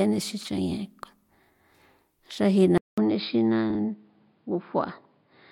ye nexe xen ya xra jina june xina gujua